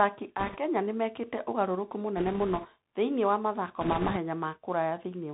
Athaki a Kenya nĩ mekĩte ũgarũrũku mũnene mũno thĩinĩ wa mathako ma mahenya ma kũraya thĩinĩ